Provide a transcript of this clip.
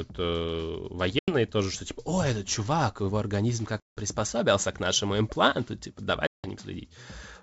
э, военные тоже, что типа, о, этот чувак, его организм как-то приспособился к нашему импланту, типа, давайте ним следить.